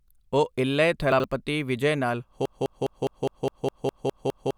ਉਹ ਇਲੈਯਾ ਥਲਾਪਤੀ ਵਿਜੈ ਨਾਲ